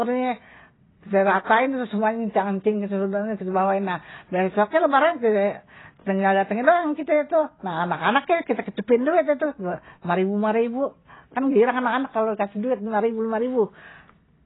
kite ratain tuh encang encing kite bawain, nah besoknye lebaran kite tinggal dating doang, anak anak kite cecepin duit deh tuh, lima ribu lima ribu kan girang anak anak kalo dikasih duit lima ribu lima ribu.